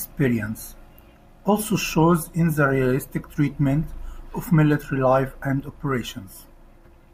experience also shows in the realistic treatment of military life and operations.